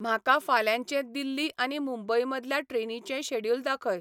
म्हाका फाल्यांचे दिल्ली आनी मुंबयमदल्या ट्रेनीेचें शॅड्युल दाखय